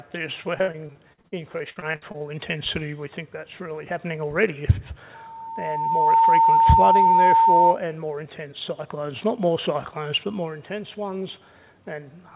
this, we're having increased rainfall intensity. We think that's really happening already. If and more frequent flooding, therefore, and more intense cyclones. Not more cyclones, but more intense ones, and